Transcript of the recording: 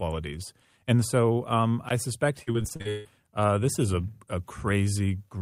qualities. And so um, I suspect he would say, uh, this is a, a crazy,